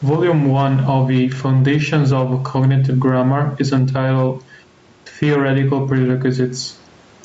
Volume one of the "Foundations of Cognitive Grammar" is entitled "Theoretical Prerequisites".